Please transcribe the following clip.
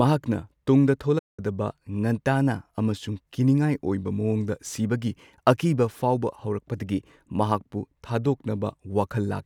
ꯃꯍꯥꯛꯅ ꯇꯨꯡꯗ ꯊꯣꯛꯂꯛꯀꯗꯕ ꯉꯟꯇꯥꯅ ꯑꯃꯁꯨꯡ ꯀꯤꯅꯤꯡꯉꯥꯏ ꯑꯣꯏꯕ ꯃꯋꯣꯡꯗ ꯁꯤꯕꯒꯤ ꯑꯀꯤꯕ ꯐꯥꯎꯕ ꯍꯧꯔꯛꯄꯗꯒꯤ ꯃꯍꯥꯛꯄꯨ ꯊꯥꯗꯣꯛꯅꯕ ꯋꯥꯈꯜ